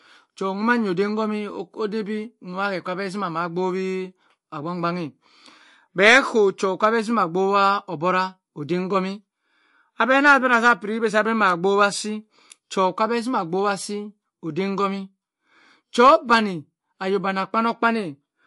chow duma oden ngomi okoh dey bi nwa kwe azimah amah bowi agbangbanghe beh koh chow oka ka beh ka beh zima bowa obarah odey ngomi abe meh ma ba pirih ibeh nan abe mah bowa si chow kah beh zima bowa si odey ngowi chow banni oyo banni ah kpanoh kpang